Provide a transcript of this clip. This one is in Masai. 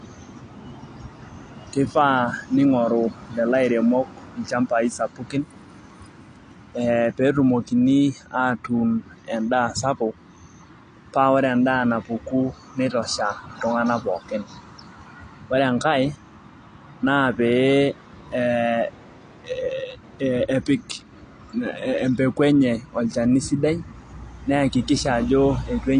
kifaa neing'oru lelo airemok ilchampai sapukin ee peetumokini atuun edaa sapuk paa ore edaa napuki nitosha, iltunganak pookin ore enkae, naa pee epik empeku enye olchani sidai neyakikisha ajo eitu